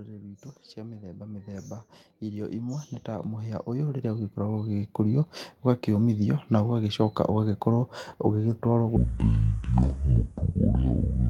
rwitũ cia mĩthemba mĩthemba, irio imwe nĩ ta mũhĩa ũyũ rĩrĩa ũgĩkoragwo ũgĩkũrio ũgakĩũmithio na ũgagĩcoka ũgagĩkorwo ũgĩgĩtwarwo gũthĩithio mũtu ũrĩa